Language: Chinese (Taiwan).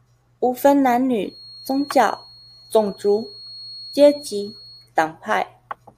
無分男女、宗教、種族、階級、黨派